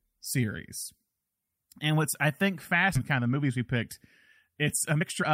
series. And what's I think fascinating and kind of the movies we picked, it's a mixture